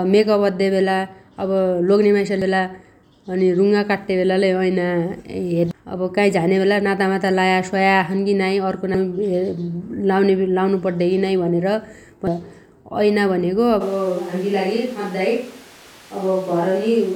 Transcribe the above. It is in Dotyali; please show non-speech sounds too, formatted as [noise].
मेकअप अद्देबेला अब लोग्ने माइसले काट्टेबेला अनि रुंङा काट्टेबेला लै ऐना हेद्दे अब काइ झानेबेला नातामाता लाया स्वाया छन् गी नाइ अर्खो लाउनो [hesitation] लाउनो पड्डे होइगी नाइ भनेर पनि । ऐना भनेगो अब हाम्खीलागि सद्दाइ अब घरमी